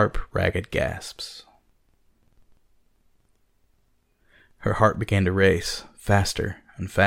ragged gasps. Her heart began to race, faster and